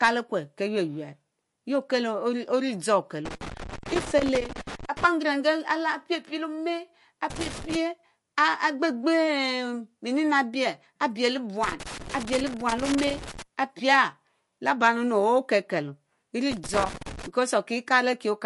okué ké yuel-yuel yiokelo keridzor okelo felée Akpongere-nge apiepiele ome, apiepie Agbegbe lé omé, Agbegbe bi-nena-abie Abielo-buán, Abielo buan lemo apia laba O'gekelo Eridzor because of Kie kal akie-okara